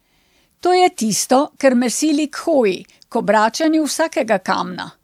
To je tisto, kar me sili k hoji, k obračanju vsakega kamna.